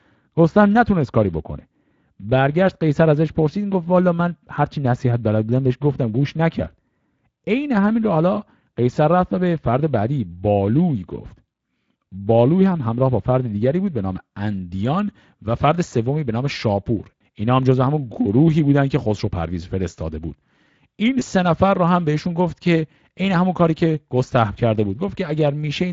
گستم نتونست کاری بکنه برگشت قیصر ازش پرسید گفت والا من هرچی نصیحت بلد بودم بهش گفتم گوش نکرد عین همین رو حالا قیصر رفت و به فرد بعدی بالوی گفت بالوی هم همراه با فرد دیگری بود به نام اندیان و فرد سومی به نام شاپور اینا هم جز همون گروهی بودن که خسرو پرویز فرستاده بود این سه نفر رو هم بهشون گفت که این همون کاری که گستهب کرده بود گفت که اگر میشه این